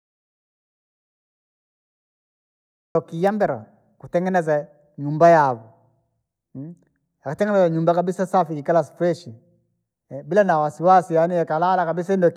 vonokiyambera kutengeneza nyumba yaachu. tena nyumba kabisa safi jikala bila na wasiwasi yaani ikalala kabisa indekii